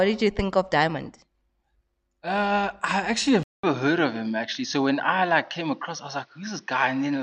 did you think of Diamond? Uh, I actually have never heard of him actually. So when I like came across, I was like, who's this guy? And then